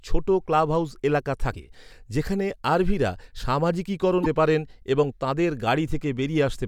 ছোট ক্লাবহাউস এলাকা থাকে, যেখানে আরভিরা সামাজিকীকরণ পারেন এবং তাঁদের গাড়ি থেকে বেরিয়ে আসতে